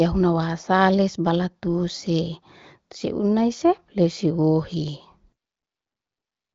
ya huna waha sales bala tuse, si huna'i sef lei wohi.